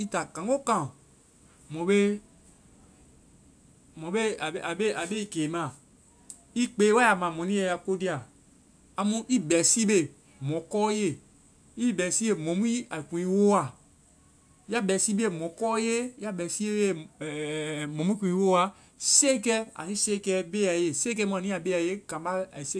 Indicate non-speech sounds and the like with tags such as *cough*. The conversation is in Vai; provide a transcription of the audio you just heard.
i taa kangokan, mɔ be-mɔ be-a be i ke maa. I kpe wa ya ma mɔnui ya ko lia. Amu i bɛsii be mɔ kɔɔ ye. I bɛsii be mɔmu a kuŋ i woa. Ya bɛsii be mɔ kɔɔ ye, ya bɛsii be *unintelligible* mɔmu kuŋ i woa, siiekɛ, anui siiekɛ be ya i ye. Siiekɛ mu anu ya be ya i ye, kambá ai siiekɛ